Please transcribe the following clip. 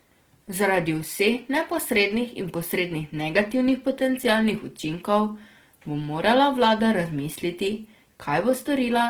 Zaradi vseh neposrednih in posrednih negativnih potencialnih učinkov bo morala vlada razmisliti, kaj bo storila,